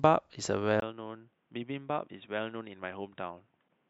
is a well known Bibimbap is well known in my hometown